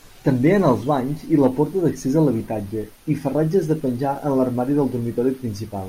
També en els banys i la porta d'accés a l'habitatge i ferratges de penjar en l'armari del dormitori principal.